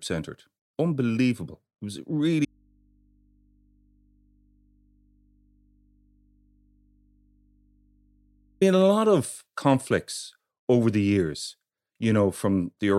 entered. Unbelievable. It was really been a lot of conflicts over the years, you know, from the